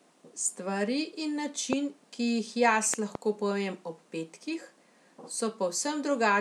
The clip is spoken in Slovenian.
Stvari in način, ki jih jaz lahko povem ob petkih, so povsem